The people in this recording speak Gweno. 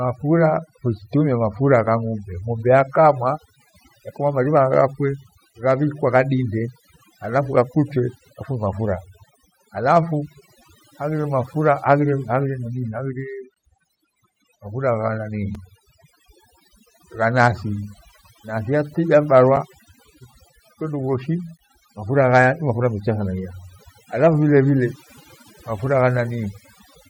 Mafura fuchitumia mafura gha ng’umbe ng'umbe yakamwa mwariha ghakwe ghabhikwa ghadinde halafu ghakuchwe ghafume mafura. Halafu haghire mafura gha naniii ghanathi nathi yabarwa ikonuwe bhoshi mafura ghaya nimafura mesha thana gheya halafu bhilebhile mafura gha nanii